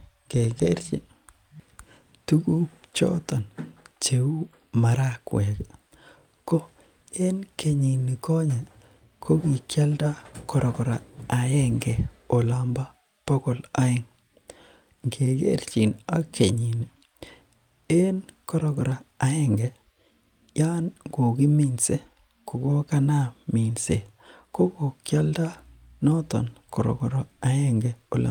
tuguk choton cheu marakweki ko en Kenyini konye kokikioldo kororkoro agenge olompo Bogol oeng ngekerchin ak kenyini en korokoro aenge Yoon kokiminse kokokanam mindset kokikioldo notok korokoro agenge